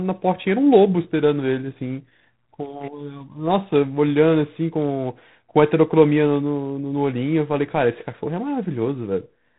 na portinha era um lobo esperando ele, assim. Com, nossa, olhando assim com, com heterocromia no, no, no olhinho. Eu falei, cara, esse cachorro é maravilhoso, velho.